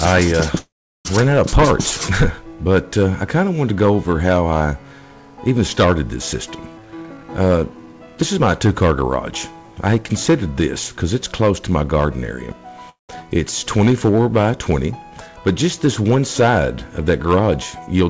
I uh, ran out of parts, but uh, I kind of wanted to go over how I even started this system. Uh, this is my two car garage. I considered this because it's close to my garden area. It's 24 by 20, but just this one side of that garage yields